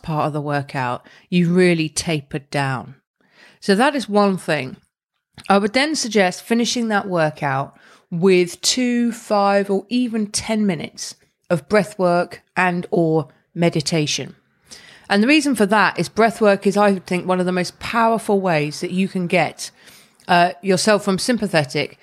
part of the workout, you really tapered down. So that is one thing. I would then suggest finishing that workout with two, five, or even 10 minutes of breath work and or meditation. And the reason for that is breath work is, I think, one of the most powerful ways that you can get uh, yourself from sympathetic